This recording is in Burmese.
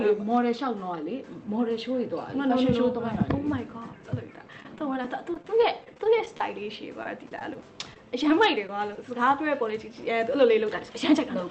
်လေ model ရှောက်တော့လေ model show တွေတော့ fashion show တော့ oh my god အဲ့လိုတာတော့လာတော့သူရဲ့သူရဲ့ style လေးရှိပါဒီလားလို့အရမ်းမိုက်တယ်ကွာလို့စကားပြောရပေါ်လေကြီးအဲအဲ့လိုလေးလောက်တာအရမ်းကြိုက်တာလို့